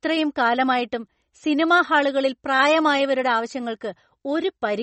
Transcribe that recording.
ഇത്രയും കാലം ആയിട്ടും സിനിമാ ഹാളുകളിൽ പ്രായമായവരുടെ ആവശ്യങ്ങൾക്ക് ഒരു